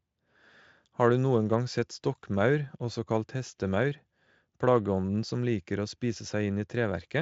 Har du noen gang sett stokkmaur, også kalt hestemaur, plageånden som liker å spise seg inn i treverket?